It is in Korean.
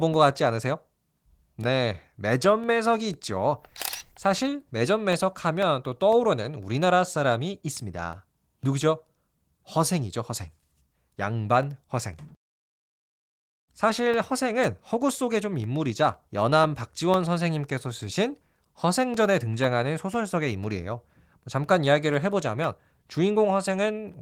것 같지 않으세요? 네, 매점 매석이 있죠. 사실 매점 매석하면 또 떠오르는 우리나라 사람이 있습니다. 누구죠? 허생이죠, 허생. 양반 허생. 사실 허생은 허구 속의 좀 인물이자 연암 박지원 선생님께서 쓰신 허생전에 등장하는 소설 속의 인물이에요. 잠깐 이야기를 해보자면 주인공 허생은